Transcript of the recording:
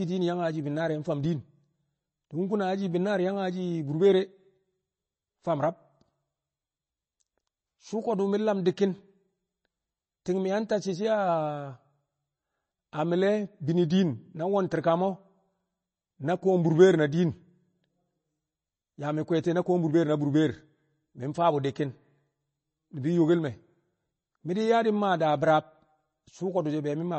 din yang aji bɪnnaar fam din tu̱u̱ kun bi̱nnaar yang aji burbeere fam rab suu ko̱du̱ mi̱ lam dikkin ti̱ng yang tacçɪ a- a mi̱le̱ bini din na won tirkamo na koom burbeer na din yaa mi̱ kwe̱e̱ti̱ na koom burbeer na burbeer mi̱ faa bu̱ dikkin ni̱bi̱ nyokel me̱ mi̱ di̱ yaa di̱ maa daa bi̱raab suu ko̱du̱ she̱ be mi̱